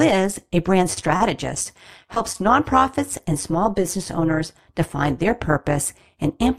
Liz, a brand strategist, helps nonprofits and small business owners define their purpose and